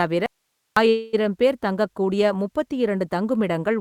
தவிர, ஆயிரம் பேர் தங்கக்கூடிய முப்பத்தி இரண்டு தங்குமிடங்கள்